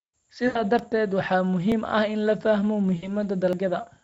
Sidaa darteed, waxaa muhiim ah in la fahmo muhiimadda dalagyada.